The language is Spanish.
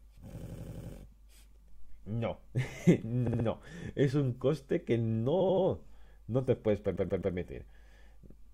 No, no, es un coste que no, no te puedes permitir.